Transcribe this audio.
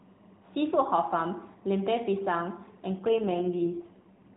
seafood Hor Fun Lemper Pisang and Kueh Manggis